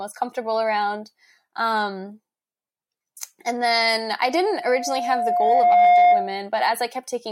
most comfortable around. Um, and then I didn't originally have the goal of 100 women, but as I kept taking